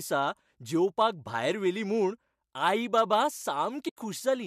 दिसा जेवपाक भायर व्हेलीं म्हूण आई बाबा सामकीं खूश जालीं.